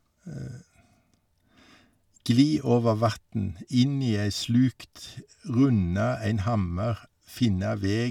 Gli over vatn, inn i ei slukt, runda ein hammar, finna veg